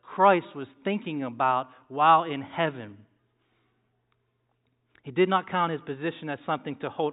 Christ was thinking about while in heaven. He did not count his position as something to hold